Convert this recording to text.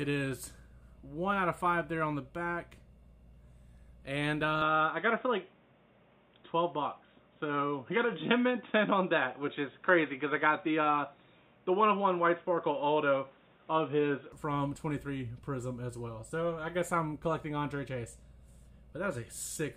it is one out of five there on the back. And uh, I gotta feel like 12 bucks. So I got a gem mint 10 on that, which is crazy because I got the uh, the one of one White Sparkle auto of his from 23 Prizm as well. So I guess I'm collecting Andre Chase. But that was a sick